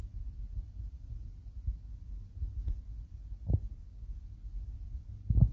caafimaadka dadka waayeelka ah, carruurta iyo dadka